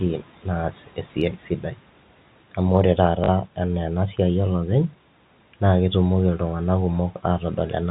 naas esiai sidai ,Amu ore taat enaa enasiai olopeny naa ketumoki iltunganak kumok atodol ena